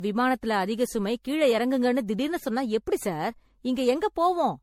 விமானத்துல அதிக சுமை, கீழ இறங்குங்கன்னு திடீர்னு சொன்னா எப்டி சார்? இங்க எங்கே போவோம்?